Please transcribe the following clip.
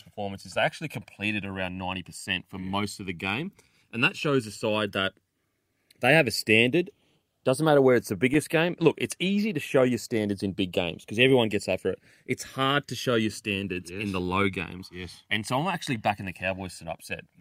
performance is they actually completed around 90% for yeah. most of the game. And that shows a side that they have a standard. Doesn't matter where it's the biggest game. Look, it's easy to show your standards in big games because everyone gets after it. It's hard to show your standards yes. in the low games. Yes. And so I'm actually backing the Cowboys to an upset.